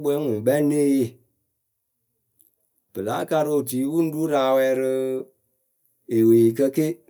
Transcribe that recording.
we wǝ́ ŋwɨ ŋkpɛ ŋ née yee. Pɨ láa karɨ otui pɨ ŋ ru rɨawɛɛ rɨ eweekǝ ke